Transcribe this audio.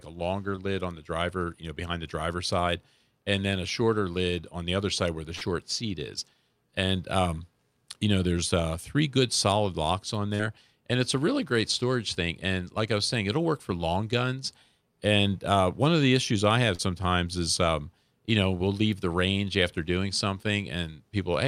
a longer lid on the driver, you know, behind the driver side, and then a shorter lid on the other side where the short seat is. And um, you know, there's uh, three good solid locks on there, and it's a really great storage thing. And like I was saying, it'll work for long guns. And uh, one of the issues I have sometimes is um, you know, we'll leave the range after doing something and people, hey,